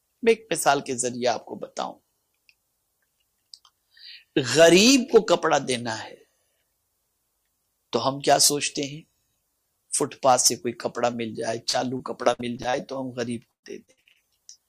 मैं एक मिसाल के जरिए आपको बताऊं गरीब को कपड़ा देना है तो हम क्या सोचते हैं फुटपाथ से कोई कपड़ा मिल जाए चालू कपड़ा मिल जाए तो हम गरीब को दे दें